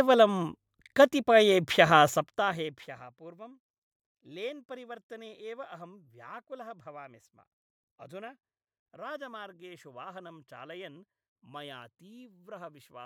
केवलं कतिपयेभ्यः सप्ताहेभ्यः पूर्वं, लेन् परिवर्तने एव अहं व्याकुलः भवामि स्म, अधुना राजमार्गेषु वाहनं चालयन् मया तीव्रः विश्वासः